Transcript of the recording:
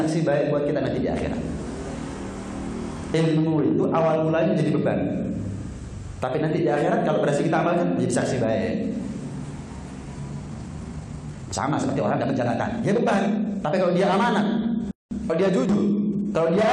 saksi baik buat kita nanti di akhirat Ilmu itu awal mulanya menjadi beban Tapi nanti di akhirat kalau berhasil kita amalkan menjadi saksi baik sama seperti orang dapat jabatan dia beban tapi kalau dia amanah kalau dia jujur kalau dia